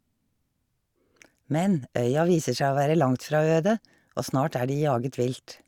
Men, øya viser seg å være langt fra øde, og snart er de jaget vilt.